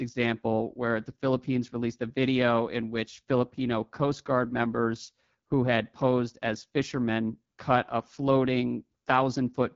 example where the Philippines released a video in which Filipino Coast Guard members who had posed as fishermen cut a floating thousand foot